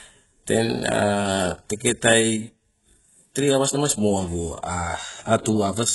Teng teketai tri hawas namas mo abai ai tu hawas